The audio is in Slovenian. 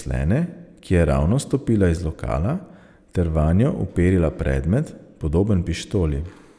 zaposlene, ki je ravno stopila iz lokala, ter vanjo uperila predmet, podoben pištoli.